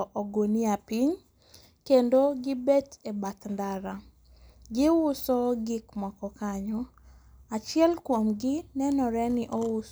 ogunia piny, kendo gibet e bath ndara. Gi uso gik moko kanyo. Achiel kuomgi neno re ni ouso